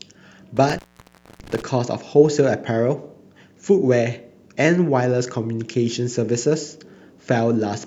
cost of wholesale apparel footwear and wireless communications services fell last